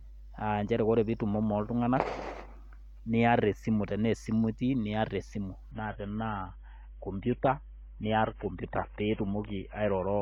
aa nchere ore pee itumomo oltunganak niar esimu tenaa esimu itii naa tenaa kompyuta niar kompita pee itumokiki airoro